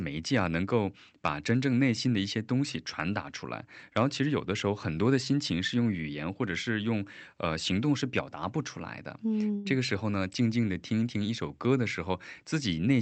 媒介啊，能够把真正内心的一些东西传达出来。然后，其实有的时候很多的心情是用语言或者是用呃行动是表达不出来的。嗯，这个时候呢，静静的听一听一首歌的时候，自己内